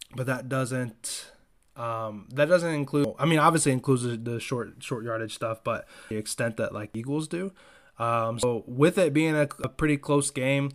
but that doesn't um, that doesn't include, know, I mean, obviously includes the, short short yardage stuff, but the extent that like Eagles do. Um, so with it being a, a pretty close game,